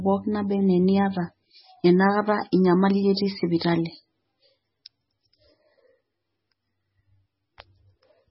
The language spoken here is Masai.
pookin nabaa anaa eniata inakata itii sipitali,[break]